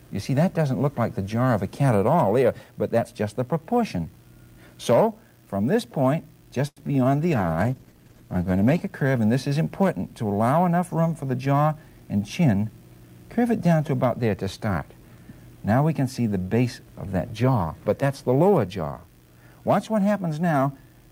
You see, that doesn't look like the jar of a cat at all here, but that's just the proportion. So, from this point, just beyond the eye, I'm going to make a curve, and this is important, to allow enough room for the jaw and chin. Curve it down to about there to start. Now we can see the base of that jaw, but that's the lower jaw. Watch what happens now